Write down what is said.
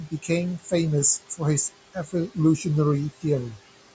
became famous for his evolutionary theory.